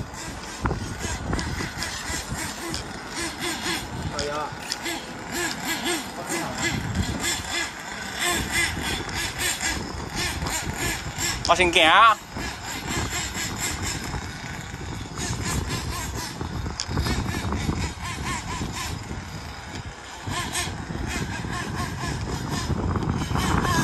老杨，我先走啊。